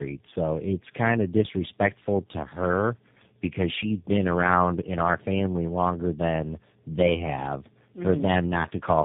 so it's kind of disrespectful to her because she's been around in our family longer than they have for mm them not to call